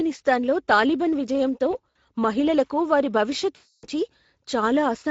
ఆఫ్ఘనిస్తాన్లో తాలిబాన్ విజయంతో మహిళలకు వారి భవిష్యత్తు గురించి చాలా